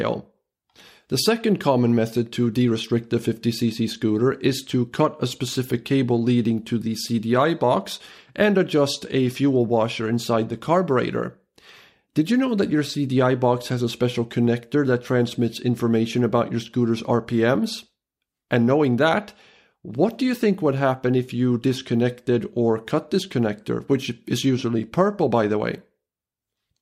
The second common method to de-restrict the 50cc scooter is to cut a specific cable leading to the CDI box and adjust a fuel washer inside the carburetor. Did you know that your CDI box has a special connector that transmits information about your scooter's RPMs? And knowing that, what do you think would happen if you disconnected or cut this connector, which is usually purple, by the way?